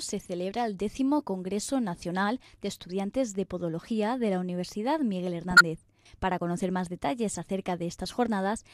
se celebra el décimo Congreso Nacional de Estudiantes de Podología de la Universidad Miguel Hernández. Para conocer más detalles acerca de estas jornadas